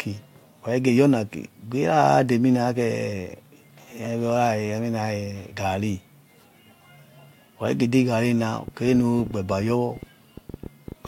who khagheyionaki who gera deminakhi emara re roni ani garri ukhakhegedi garri na nubgbe ba yor wor